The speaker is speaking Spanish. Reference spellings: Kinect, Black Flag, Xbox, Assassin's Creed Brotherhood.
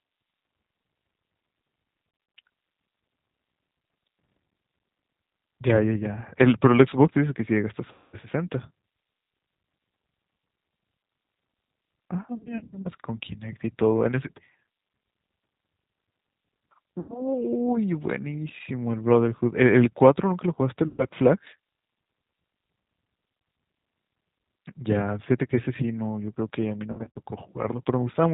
Ya, ya, ya. El, pero el Xbox dice que si llegaste hasta 360. Ah, mira, nada más con Kinect y todo. En ese... Uy, buenísimo el Brotherhood. ¿El, el 4 nunca lo jugaste, el Black Flag? Ya, fíjate que ese sí, no, yo creo que a mí no me tocó jugarlo, pero me gustaba